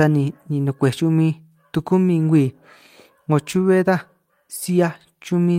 sani ni ni nukwej xuj min tukumín ngwii 'ngo chube ta si 'hiaj xuj min